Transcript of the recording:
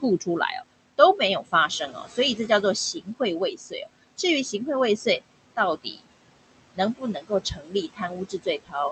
吐出来哦，都没有发生哦，所以这叫做行贿未遂哦。至于行贿未遂到底能不能够成立贪污治罪条